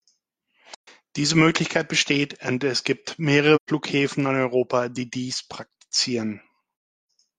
Diese Möglichkeit besteht, und es gibt mehrere Flughäfen in Europa, die dies praktizieren.